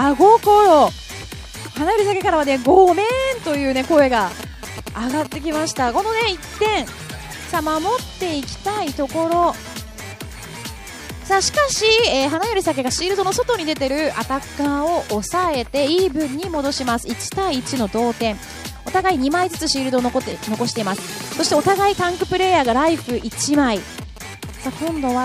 和心花より先からはねごめんというね声が上がってきましたこのね1点さあ守っていきたいところさあしかし、えー、花より酒がシールドの外に出てるアタッカーを抑えてイーブンに戻します1対1の同点お互い2枚ずつシールドを残って残していますそしてお互いタンクプレーヤーがライフ1枚さあ今度は